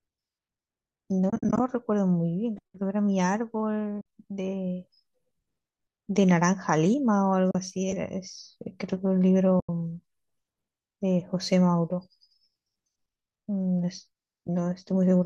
no, no lo recuerdo muy bien. Creo que era Mi árbol de, de naranja lima o algo así. Era, es- creo que un libro de José Mauro. Mm, No, es- no estoy muy segura